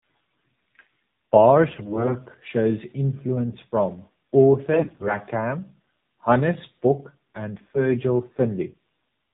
Barr's work shows influences from Arthur Rackham, Hannes Bok and Virgil Finlay.